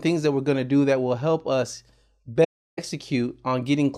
things that we're going to do that will help us? better execute on getting